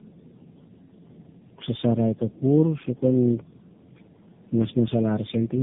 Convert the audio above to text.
sur el wuvur, sur khon nosnos alar sen ting